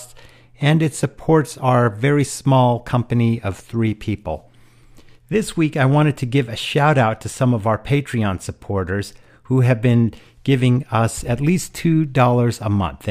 and it supports our very small company of three people. This week, I wanted to give a shout out to some of our Patreon supporters who have been giving us at least $2 a month.